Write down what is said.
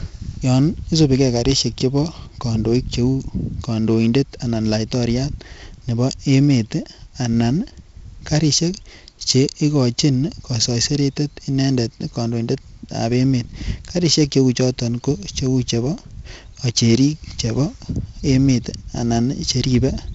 yon isupii gee garishek chebo kondoik che uu kondoindet anan laitoriat nebo emet anan ii garishek ii che igochin ii kosoiseretet inendet kondoindet nebo emet garishek che uu choton ko uu chebo kocherik chebo emet anan cheribe